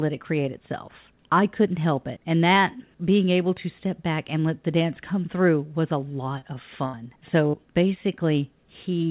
let it create itself. I couldn't help it. And that being able to step back and let the dance come through was a lot of fun. So basically, he